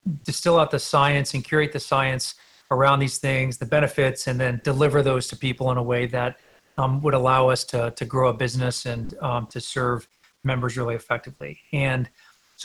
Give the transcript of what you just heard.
distill out the science and curate the science around these things, the benefits, and then deliver those to people in a way that um, would allow us to to grow a business and um, to serve members really effectively. And so